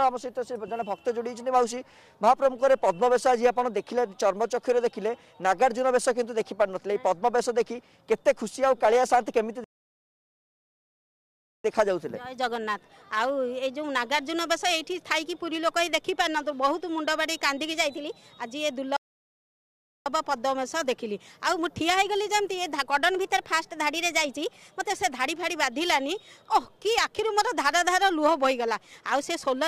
ଆମ ସହିତ ସେ ଜଣେ ଭକ୍ତ ଯୋଡ଼ିଛନ୍ତି ମାଉସୀ ମହାପ୍ରଭୁଙ୍କର ପଦ୍ମବେଶ ଆଜି ଆପଣ ଦେଖିଲେ ଚର୍ମଚକ୍ଷୁରେ ଦେଖିଲେ ନାଗାର୍ଜୁନ ବେଶ କିନ୍ତୁ ଦେଖିପାରିନଥିଲେ এই পদ্মবেশ দেখি কেতে খুশি আউ কালিয়া সান্তি কেমিতি দেখা যাউতলে জয় জগন্নাথ আউ এই যে নাগার্জুন বেশ এইটি থাইকি পুরী লোক দেখি পারিনতো বহুত মুন্ড বাড়ি কান্দিকি যাইতিলি আজি এ দুর্লভ পদ্মবেশ দেখিলি আউ মু ঠিয়া হই গলি যেমতি এ কডন ভিতর ফার্স্ট ধাড়ি রে যাইছি মতে সে ধাড়ি ফাড়ি বাধিলা ଆସିଲାନି ଓହ କି ଆଖିରୁ ମୋର ଧାର ଧାର ଲୁହ ବହିଗଲା ଆଉ ସେ ସୋଲରେ